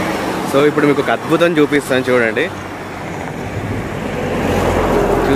so ఇప్పుడు మీకు ఒక అద్భుతం చూపిస్తాను చూడండి